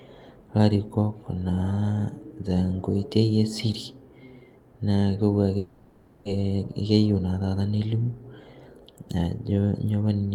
larikok naa tenkoitei e siri naaku kotuwaa akee keyeu naa taata nelimuu ajo nyo apaa nenia